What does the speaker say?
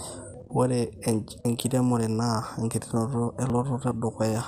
ore enjiremore naa enkiterunoto elototo edukaya